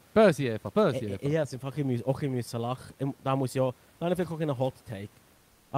Böse einfach, böse einfach. Ich, ich, ich, ich auch ein bisschen lachen. Da muss ich auch... Dann habe ich vielleicht auch einen Hot Take.